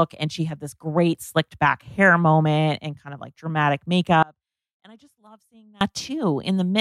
And she had this great slicked back hair moment and kind of like dramatic makeup. that too in the